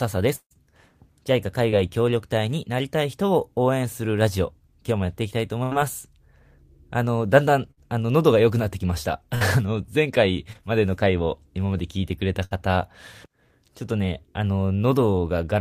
笹です。JICA 海外協力隊になりたい人を応援するラジオ、今日もやっていきたいと思います。あの、だんだん、あの、喉が良くなってきました。あの、前回までの回を今まで聞いてくれた方、ちょっとね、あの、喉がガ